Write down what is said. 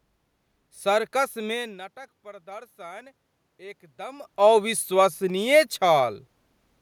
सर्कसमे नट क प्रदर्शन एकदम अविश्वसनीय छल !